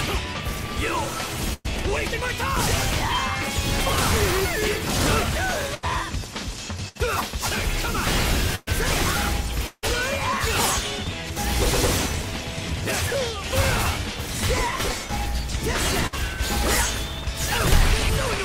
wasting my time!